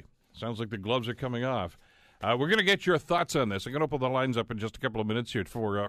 Sounds like the gloves are coming off. Uh, we're going to get your thoughts on this. I'm going to open the lines up in just a couple of minutes here for uh,